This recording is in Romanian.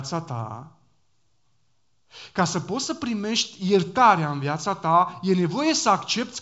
viața ta, ca să poți să primești iertarea în viața ta, e nevoie să accepti